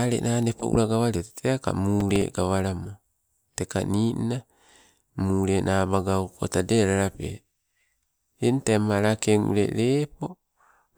kalena nepo ula gawalito. Tete ka mule gawalamo, teka ninna mule naba gauko tade lalape. Eng te malakeng ule lepo,